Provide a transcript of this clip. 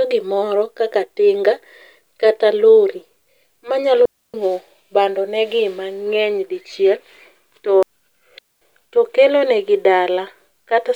gimoro kaka tinga kata lori manyaloting'o bandonegi mang'eny dichiel to kelonegi dala kata